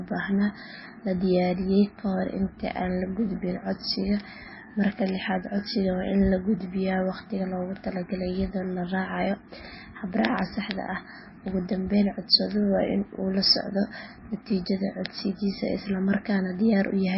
lobahayahay kadiuariye kahor inta aan lagudbin codsiga, marka lihat codsiga wa in lagufbiya wagtiga logutalagalay iyado laracayo toxraca saja ah, ogudambeyn codsaduhu wa in uu lasocdo natijada codsigisa islamaarkana diyar uyahay